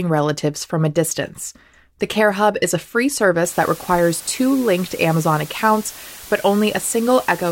relatives from a distance. The Care Hub is a free service that requires two linked Amazon accounts, but only a single Echo